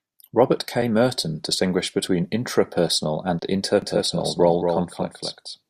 Robert K. Merton distinguished between intrapersonal and interpersonal role conflicts.